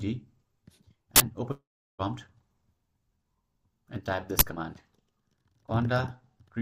and open prompt and type this command, conda